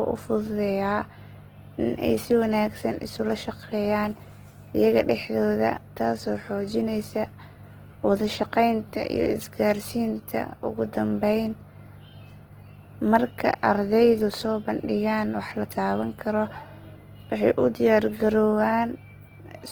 u fududeeyaa in ay si wanaagsan isula shaqeeyaan iyaga dhexdooda taasoo xoojinaysa wada shaqeynta iyo isgaarsiinta. Ugu dambayn, marka ardaydu soo bandhigaan wax la taaban karo waxay u diyaargarowdaan